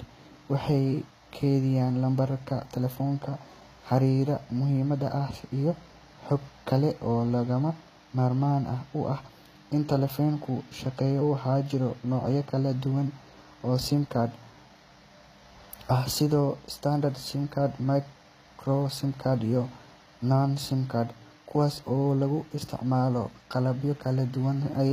waxay kaydiyaan lambarka taleefanka, xiriirada muhiimka ah, iyo xog kale oo lagama maarmaan u ah in taleefanku shaqeeyo. Waxaa jira noocyo kala duwan oo SIM cards ah sida standard SIM, micro SIM, iyo nano SIM, kuwaas oo lagu isticmaalo qalabyo kala duwan